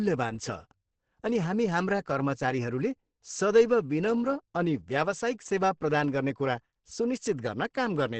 मूल्यवान छ, अनि हामी हाम्रा कर्मचारीहरूले सदैव विनम्र अनि व्यावसायिक सेवा प्रदान गर्ने कुरा सुनिश्चित गर्न काम